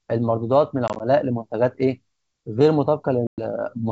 المردودات من العملاء لمنتجات ايه؟ غير مطابقه للمواصفات